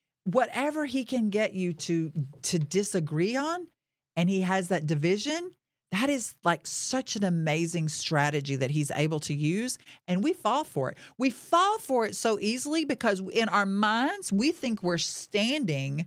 whatever he can get you to to disagree on and he has that division, that is like such an amazing strategy that he's able to use. And we fall for it. We fall for it so easily because in our minds, we think we're standing